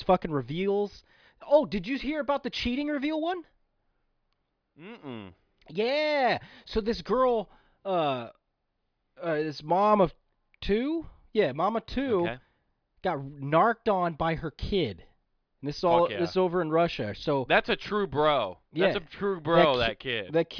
fucking reveals. Oh, did you hear about the cheating reveal one? Mm-mm. Yeah. So this girl, uh, uh this mom of two, yeah, mama two. Okay got narked on by her kid. And this is all yeah. this is over in Russia. So that's a true bro. That's yeah, a true bro. That, that kid. That